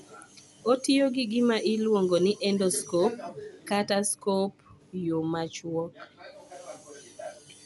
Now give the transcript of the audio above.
Otiyo gi gima iluongo ni endoscope kata scope e yo ma chuok